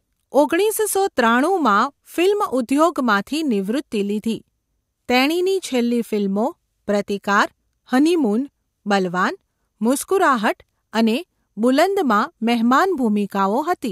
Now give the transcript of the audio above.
ઓગણીસસો ત્રાણું ફિલ્મ ઉદ્યોગમાંથી નિવૃત્તિ લીધી. તેણીની છેલ્લી ફિલ્મો 'પ્રતિકાર', 'હનીમૂન', 'બલવાન', 'મુસ્કુરાહટ' અને 'બુલંદ'માં મહેમાન ભૂમિકાઓ હતી.